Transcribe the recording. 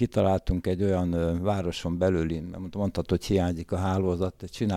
kitaláltunk egy olyan városon belüli, mondhatod, hogy hiányzik a hálózat,